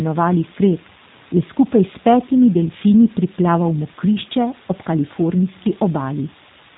poimenovali Fred, je skupaj s petimi delfini priplaval v mokrišče ob kalifornijski obali.